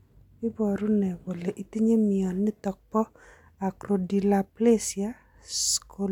Iporu ne kole itinye mioniton po Acrodysplasia